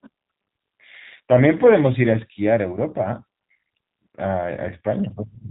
también podemos ir a esquiar a Europa. ¿ah? a, a España, pues,